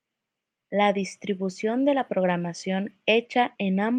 La distribución de la programación hecha en